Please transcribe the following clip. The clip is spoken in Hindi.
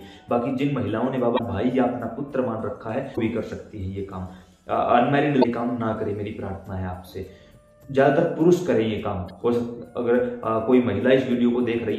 बाकी जिन महिलाओं ने बाबा भाई या अपना पुत्र मान रखा है भी कर सकती है ये काम अनमेरिड ये काम ना करें मेरी प्रार्थना है आपसे ज़्यादातर पुरुष करें ये काम हो सकता अगर आ, कोई महिला इस वीडियो को देख रही